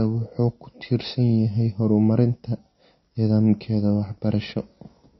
wuxuu ku tiirsan yahay horumarinta nidaamkeeda waxbarasho.